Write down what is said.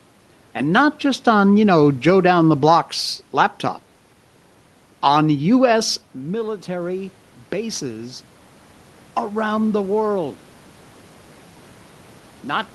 and not just on, you know, Joe Down the Block's laptop, on U.S. military bases around the world. Not